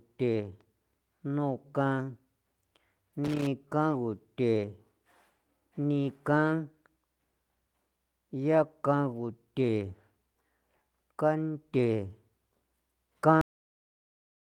guthe, nu kan, nii kan nguthe, jnii kan, yaa kan nguthe, kanthe kan